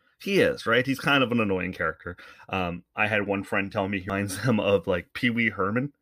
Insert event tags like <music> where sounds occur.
He is, right? He's kind of an annoying character. Um, I had one friend tell me he reminds him <laughs> of like Pee Wee Herman.